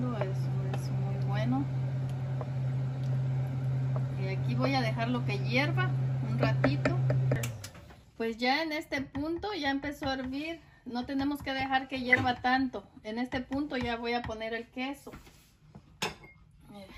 eso es muy bueno. Y aquí voy a dejar lo que hierva un ratito. Pues ya en este punto ya empezó a hervir, no tenemos que dejar que hierva tanto. En este punto ya voy a poner el queso.